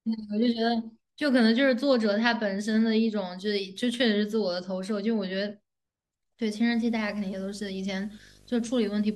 我就觉得，就可能就是作者他本身的一种，就是就确实是自我的投射。就我觉得，对青春期大家肯定也都是以前就处理问题不